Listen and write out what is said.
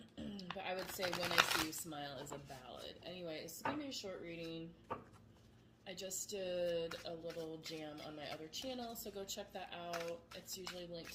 but I would say When I See You Smile is a ballad. Anyway, it's going to be a short reading. I just did a little jam on my other channel, so go check that out. It's usually linked